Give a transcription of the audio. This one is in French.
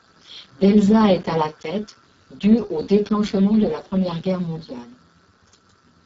D'Elsa est à la tête du au déclenchement de la Première Guerre mondiale.